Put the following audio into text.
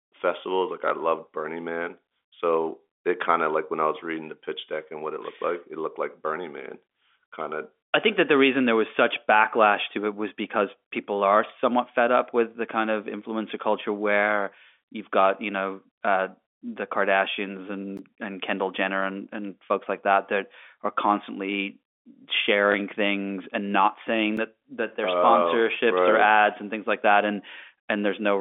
festivals. Like I loved Burning Man. So it kind of like when I was reading the pitch deck and what it looked like, it looked like Burning Man kind of. I think that the reason there was such backlash to it was because people are somewhat fed up with the kind of influencer culture where you've got, you know, uh, the Kardashians and, and Kendall Jenner and, and folks like that that are constantly sharing things and not saying that that their oh, sponsorships right. or ads and things like that and and there's no